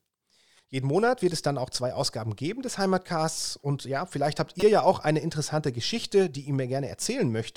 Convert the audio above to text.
Jeden Monat wird es dann auch zwei Ausgaben geben des Heimatcasts. Und ja, vielleicht habt ihr ja auch eine interessante Geschichte, die ihr mir gerne erzählen möchtet.